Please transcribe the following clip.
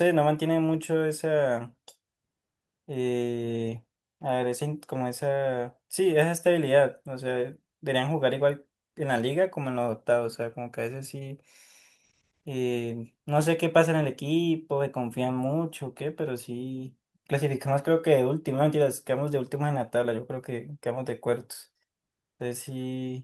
sé, no mantiene mucho esa... Y a ver, es in- como esa. Sí, esa estabilidad. O sea, deberían jugar igual en la liga como en los octavos. O sea, como que a veces sí. eh, no sé qué pasa en el equipo, que confían mucho o qué, pero sí. Clasificamos, creo que de último, no, mentiras, quedamos de últimos en la tabla. Yo creo que quedamos de cuartos. Entonces sí,